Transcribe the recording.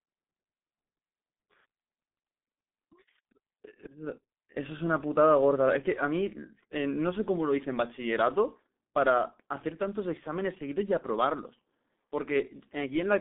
Eso eso es una putada gorda. Es que a mí eh, no sé cómo lo hice en bachillerato para hacer tantos exámenes seguidos y aprobarlos. Porque aquí en la